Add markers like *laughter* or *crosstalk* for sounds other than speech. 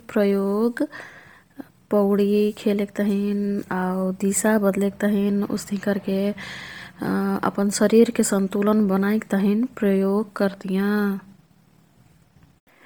प्रयोग पौडी खेलेकतहिन आऊ दिशा बद्लेक तहिन उस्तिहीकर्के *hesitation* अपन शरिरके सन्तुलन बनाईक तहिन प्रयोग कर्तियाँ।